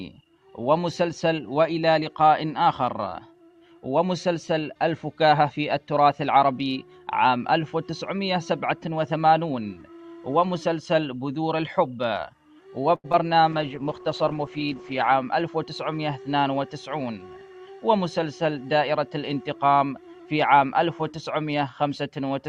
ومسلسل وإلى لقاء آخر ومسلسل الفكاهة في التراث العربي عام 1987 ومسلسل بذور الحب وبرنامج مختصر مفيد في عام 1992 ومسلسل دائرة الانتقام في عام 1995